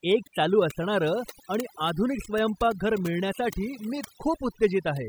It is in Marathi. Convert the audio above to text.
एक चालू असणारं आणि आधुनिक स्वयंपाकघर मिळण्यासाठी मी खूप उत्तेजित आहे.